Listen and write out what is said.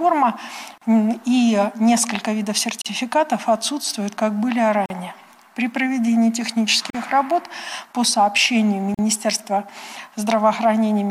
форма и несколько видов сертификатов отсутствуют, как были ранее. При проведении технических работ по сообщению Министерства здравоохранения,